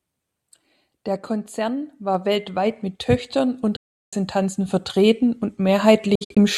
Der Konzern war weltweit mit Töchtern und Repräsentanzen vertreten und mehrheitlich im